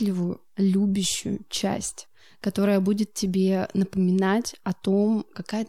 любящую часть которая будет тебе напоминать о том, какая